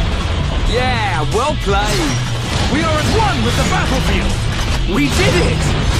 Yeah, well played! We are at one with the battlefield! We did it!